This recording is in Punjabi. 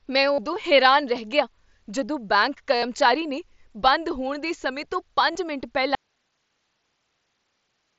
ਮੈਂ ਉਦੋਂ ਹੈਰਾਨ ਰਹਿ ਗਿਆ ਜਦੋਂ ਬੈਂਕ ਕਰਮਚਾਰੀ ਨੇ ਬੰਦ ਹੋਣ ਦੇ ਸਮੇਂ ਤੋਂ ਪੰਜ ਮਿੰਟ ਪਹਿਲਾਂ